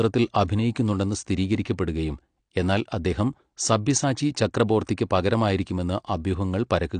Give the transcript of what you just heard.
ചിത്രത്തിൽ അഭിനയിക്കുന്നുണ്ടെന്ന് സ്ഥിരീകരിക്കപ്പെടുകയും എന്നാൽ അദ്ദേഹം സബ്യസാചി ചക്രബോർത്തിക്ക് പകരമായിരിക്കുമെന്ന് അഭ്യൂഹങ്ങൾ പരക്കുകയും